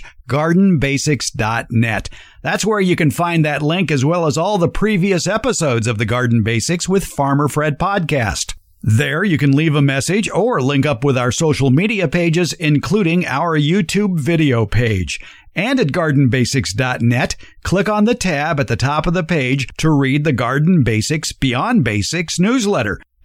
gardenbasics.net. That's where you can find that link as well as all the previous episodes of the Garden Basics with Farmer Fred podcast. There, you can leave a message or link up with our social media pages, including our YouTube video page. And at gardenbasics.net, click on the tab at the top of the page to read the Garden Basics Beyond Basics newsletter.